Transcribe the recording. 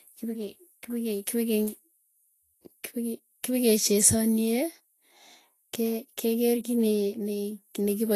kepekechesanye ke keker kiit ne